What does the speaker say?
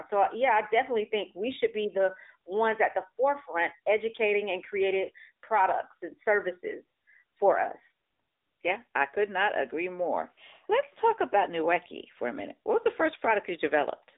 So, uh, yeah, I definitely think we should be the ones at the forefront educating and creating products and services for us. Yeah, I could not agree more. Let's talk about Nuekie for a minute. What was the first product you developed?